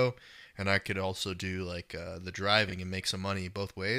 and I could also do like uh, the driving and make some money both ways.